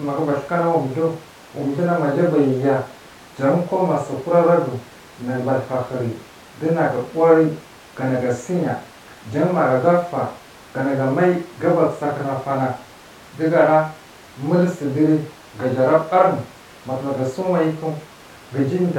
maga aba tukana wandu wanduna maja abaya jan koma su kura ragu nagu batukahiri dunagu aburi gana gu asiya jan maga a gag a nagu amai guba sahuna fana dugara mulsuduri gajara barin matumaga suwayiku gaja ida